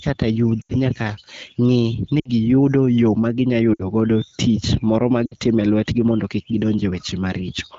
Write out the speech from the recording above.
kata yudhe nyaka ng'ini giyudo yo maginya yudo godo tich moro magitimo e lwetgi ,mondo kik gidonj e yore maricho.